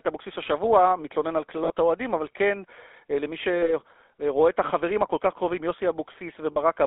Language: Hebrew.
את אבוקסיס השבוע, מתלונן על קללות האוהדים, אבל כן למי ש... רואה את החברים הכל כך קרובים, יוסי אבוקסיס וברק